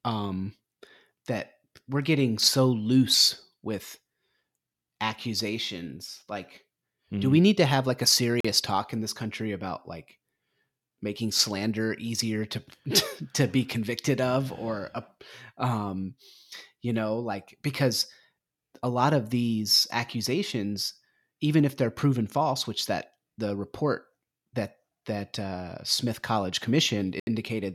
um, that we're getting so loose with accusations. Like, mm-hmm. do we mm-hmm. need to have like a serious talk in this country about like making slander easier to to be convicted of or um you know like because a lot of these accusations even if they're proven false which that the report that that uh, Smith College commissioned indicated